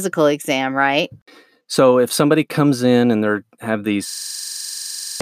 physical exam, right? So if somebody comes in and they have these